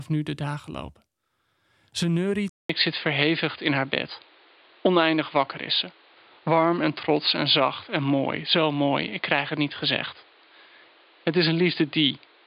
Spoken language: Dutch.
nu de dagen lopen. Ze neuriet en ik zit verhevigd in haar bed. Oneindig wakker is ze. Warm en trots en zacht en mooi. Zo mooi, ik krijg het niet gezegd. Het is een liefde die.